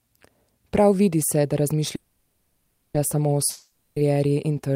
Prav vidi se, da razmišlja samo o karieri in